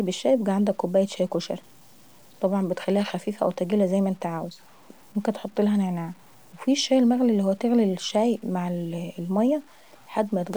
الشاي يبقى عندك شاي كشري، وطبعا بتخليها خفيفة او تقيلة زي ما انت عاوزه. ممكن تحطلها نعناع. وفي الشاي المغلي اللي هو تغلي الشاي مع المية لحد ما